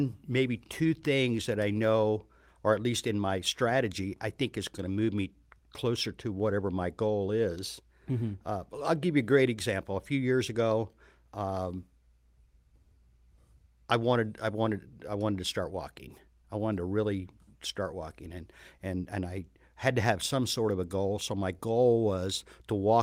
maybe two things that I know or at least in my strategy, I think is going to move me closer to whatever my goal is. Mm-hmm. Uh, I'll give you a great example. A few years ago, um, I wanted I wanted I wanted to start walking. I wanted to really start walking, and and and I had to have some sort of a goal. So my goal was to walk